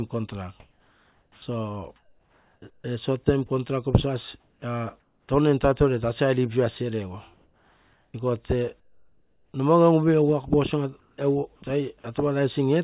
contruct. E short term contruct touno entitle etasigai leave years eerego iko tee nomoge un upimo egu tee egu advitsing